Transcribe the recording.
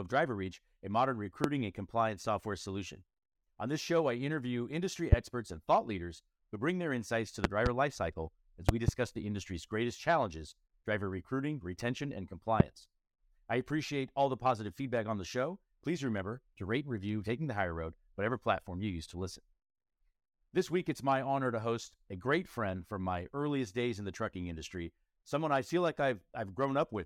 of DriverReach, a modern recruiting and compliance software solution. On this show, I interview industry experts and thought leaders who bring their insights to the driver lifecycle as we discuss the industry's greatest challenges driver recruiting, retention, and compliance. I appreciate all the positive feedback on the show. Please remember to rate and review Taking the Hire Road, whatever platform you use to listen. This week, it's my honor to host a great friend from my earliest days in the trucking industry, someone I feel like I've, I've grown up with